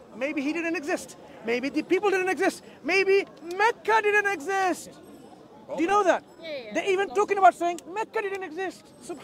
maybe he didn't exist. Maybe the people didn't exist. Maybe Mecca didn't exist. Do you know that? Yeah, yeah. They're even talking about saying Mecca didn't exist.